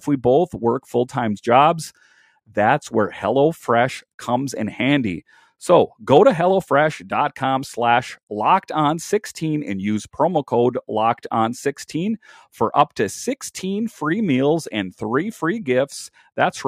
We both work full time jobs. That's where HelloFresh comes in handy. So go to HelloFresh.com slash locked on 16 and use promo code locked on 16 for up to 16 free meals and three free gifts. That's